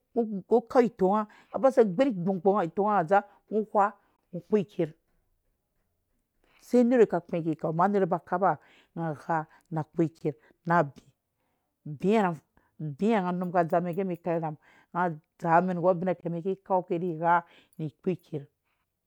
ibonga nga zi gbɛr igbong tonga ha dzaa ngɔ wha nu kpo iker sei nerh wi ka kpɛ ki kau amma nerhwi ba kapa nga ghaa. na kpo iker na abi bi ha uga num ka ddzaa mɛn nggu abine kirke mɛn ki kau ke ni gha ni kpo iker